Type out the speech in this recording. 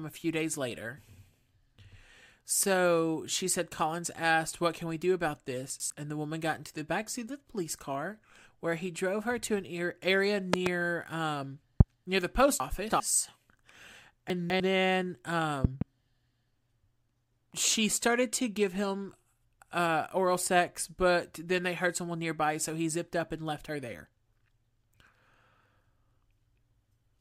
a few days later. So she said Collins asked, What can we do about this? And the woman got into the backseat of the police car, where he drove her to an area near um, near the post office. And then um, she started to give him uh, oral sex, but then they heard someone nearby, so he zipped up and left her there.